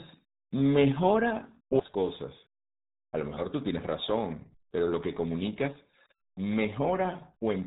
mejora o las cosas? A lo mejor tú tienes razón, pero lo que comunicas mejora o